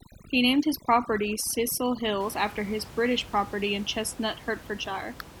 He named his property Cecil Hills after his British property in Chestnut, Hertfordshire.